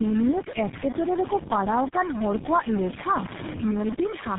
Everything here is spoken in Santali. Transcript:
ᱵᱤᱱᱤᱭᱳᱜᱽ ᱮᱴᱠᱮᱴᱚᱬᱮ ᱨᱮᱠᱚ ᱯᱟᱲᱟᱣ ᱟᱠᱟᱱ ᱦᱚᱲ ᱠᱚᱣᱟᱜ ᱞᱮᱠᱷᱟ ᱧᱮᱞᱛᱮᱧ